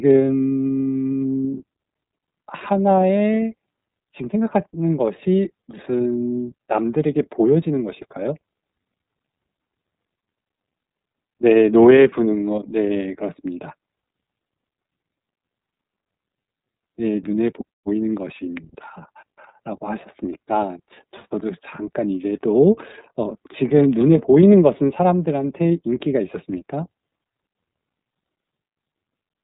지금 하나의 지금 생각하는 것이 무슨 남들에게 보여지는 것일까요? 네, 노에 부는 것, 네, 그렇습니다. 네, 눈에 보- 보이는 것입니다. 라고 하셨으니까, 저도 잠깐 이제 또, 어, 지금 눈에 보이는 것은 사람들한테 인기가 있었습니까?